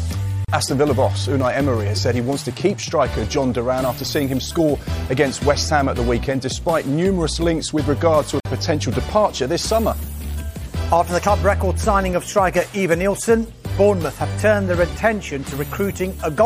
Aston Villa boss Unai Emery has said he wants to keep striker Jhon Duran after seeing him score against West Ham at the weekend, despite numerous links with regard to a potential departure this summer. After the club record signing of striker Evanilson, Bournemouth have turned their attention to recruiting a